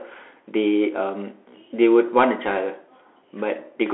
they um they would want a child but they